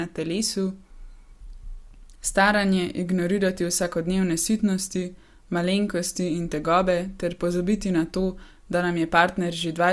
na telesu, staranje, ignorirati vsakodnevne sitnosti, malenkosti in tegobe ter pozabiti na to, da nam je partner že